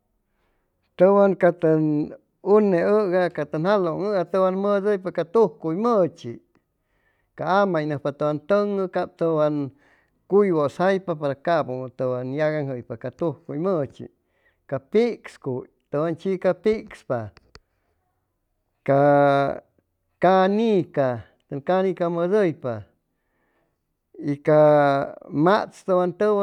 Tʉwan ca tʉn unehʉga ca tʉn jalʉn hʉga tʉwan mʉdʉypa ca tujcuy mʉchi ca a'may nʉcspa tʉwan tʉŋ'o cap tʉwan cuy wʉsjaipa para capʉ tʉwan yaganjʉypa ca tujcuy mʉhi ca pigscuy tʉn chica picspa caa ca'nica tʉn ca'nica mʉdʉypa y ca matz tʉwan